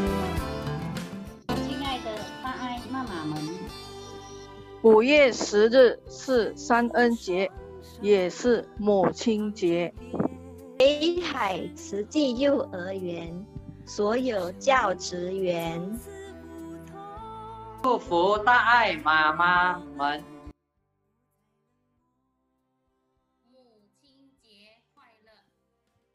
爱的大爱妈妈们，五月十日是三恩节，也是母亲节。北海慈济幼儿园所有教职员，祝福大爱妈妈们。母亲节快乐！